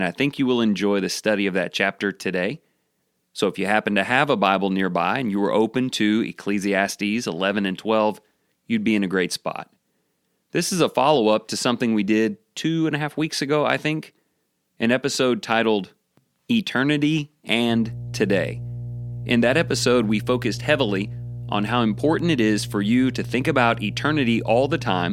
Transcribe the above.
I think you will enjoy the study of that chapter today. So if you happen to have a Bible nearby and you were open to Ecclesiastes 11 and 12, you'd be in a great spot. This is a follow up to something we did two and a half weeks ago, I think, an episode titled Eternity and Today. In that episode, we focused heavily on how important it is for you to think about eternity all the time,